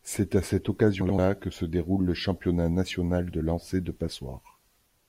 C'est à cette occasion-là, que se déroule le Championnat National de Lancer de Passoires.